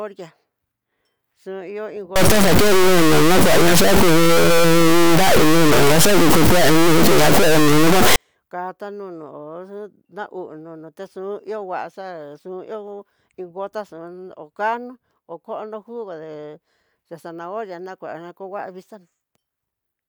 xo ion iin gota xa ke nono na kuaña xakuku, nrainoña xakuku kueña keno'o dolo katanono, na hú nono texun ihó nguaxa xuion, iin gotá xon ukáno ho konró jugo de zanahoria na kuana ku ngua vista na